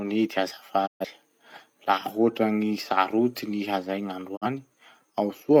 ity azafady: "la hotrany sarotiny iha zay gn'androany, ao soa